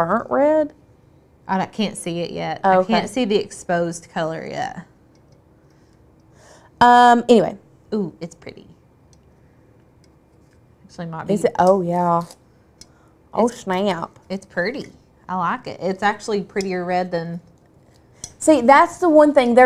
burnt red? I can't see it yet. Okay. I can't see the exposed color yet. Um, anyway. Ooh, it's pretty. Actually might be. Is it? Oh, yeah. Oh, it's, snap. It's pretty. I like it. It's actually prettier red than... See, that's the one thing. There